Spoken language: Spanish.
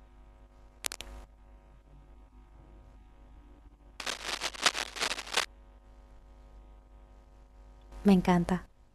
Me encanta.